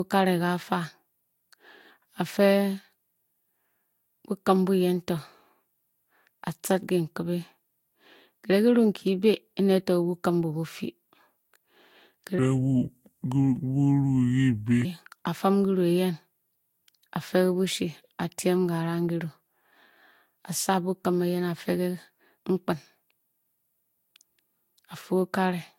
nkale ka far o feir bokem bo yen dor o fle nkebe nkele keru nke bae one tor bokem mbu bo fee nkele keren kauye bee afam kehi eyen o fe le bo slui or teem karang kelu o san bokem bour yen o reeg ger impka of or kale